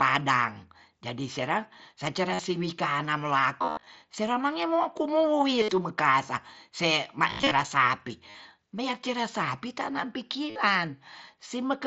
padang jadi sera secara mika namoako selamangemo kumoitu kasa se macarea sapi mia kira sapi tana pikiran semeke